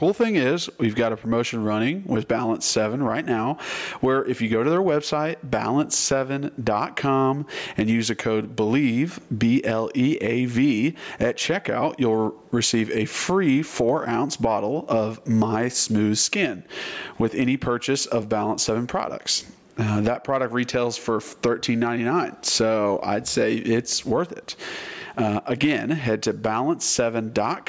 cool thing is we've got a promotion running with Balance 7 right now where if you go to their website balance7.com and use the code believe B L E A V at checkout you'll receive a free 4 ounce bottle of My Smooth Skin with any purchase of Balance 7 products. Uh, that product retails for $13.99 so I'd say it's worth it. Uh, again, head to balance7.com